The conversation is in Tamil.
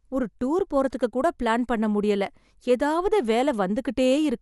ஒரு டூர் போறதுக்கு கூட பிளான் பண்ண முடியல ஏதாவது வேலை வந்துகிட்டே இருக்கு.